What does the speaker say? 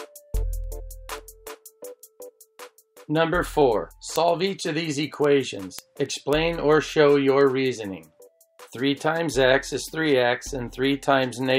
Number 4. Solve each of these equations. Explain or show your reasoning. 3 times x is 3x and 3 times